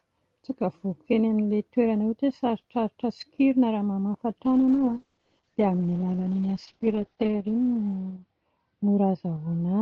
mitsoka vovoka eny amin'ilay toerana ohatara hoe sarotsarotra sokirina raha mamafa trano ianao a, dia amin'ny alalan'iny aspiratera iny no mora hahazoana